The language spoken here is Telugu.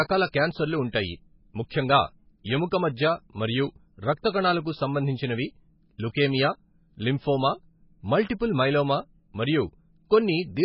రకాల క్యాన్సర్లు ఉంటాయి, ముఖ్యంగా ఎముక మజ్జ మరియు రక్త కణాలకు సంబంధించినవి, లుకేమియా, లింఫోమా, మల్టిపుల్ మైలోమా ఇంకా కొన్ని